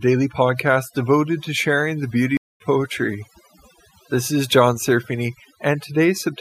daily podcast devoted to sharing the beauty poetry. This is John Serafini, and today is